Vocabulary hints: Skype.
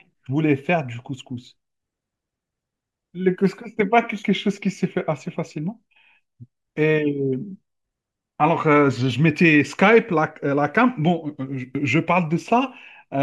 je voulais faire du couscous. Le couscous, c'est pas quelque chose qui se fait assez facilement. Et alors, euh, je, je mettais Skype, la, euh, la cam. Bon, euh, euh, je, je parle de ça